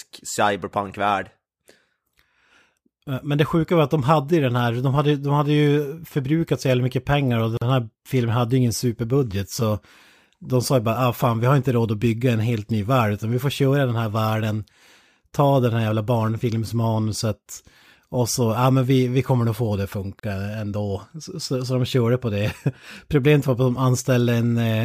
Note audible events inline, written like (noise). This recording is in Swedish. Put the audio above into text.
cyberpunk-värld. Eh, men det sjuka var att de hade ju den här, de hade, de hade ju förbrukat så jävla mycket pengar och den här filmen hade ju ingen superbudget så de sa ju bara, ah fan vi har inte råd att bygga en helt ny värld utan vi får köra den här världen, ta den här jävla barnfilmsmanuset och så, ja ah, men vi, vi kommer nog få det funka ändå. Så, så, så de körde på det. (laughs) Problemet var att de anställde en, eh,